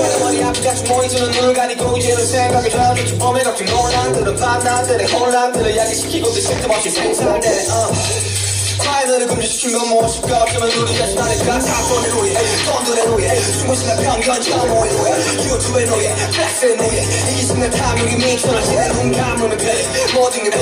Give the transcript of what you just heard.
머리 앞에 같이 모이주는 눈을 가리고 이제는 생각을 좌우지 범의 걱정 논란들은 반란들의 혼란들을 야기시키고 쉴틈없이 생산되네 uh. 사회를 금지시킨 건 무엇일까 어쩌면 우리 자신 아닐까 사건의 후에 뻔들의 후에 중고신의 편견 혐오의 후에 고투의 노예 스의 노예 이 순간 탐욕이 미쳐나지는 혼감으로 변해 모든 게